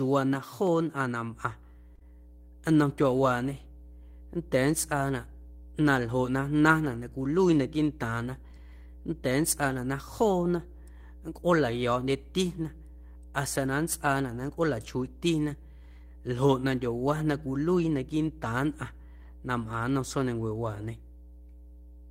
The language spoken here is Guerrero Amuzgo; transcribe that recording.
chiuuwaa na joo nnꞌaⁿ na mꞌaⁿ nnom tyuaawaañe nnda̱a̱ nntsꞌaanaꞌ na ljoꞌ na jnaⁿnaꞌ na cwiluii naquiiꞌ ntaaⁿna nnda̱a̱ nntsꞌaanaꞌ na joona nncꞌoolayo̱o̱ꞌndyetina hasta na nntsꞌaanaꞌ na nncꞌoolachuiiꞌtina ljoꞌ na ndyowa na cwiluii naquiiꞌntaaⁿ nnꞌaⁿ mꞌaⁿ nnom tsjoomnancuewaañe.